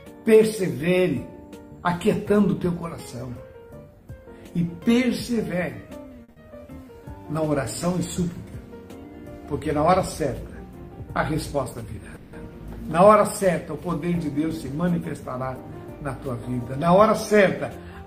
persevere, aquietando o teu coração e persevere na oração e súplica porque na hora certa a resposta virá. Na hora certa o poder de Deus se manifestará na tua vida. Na hora certa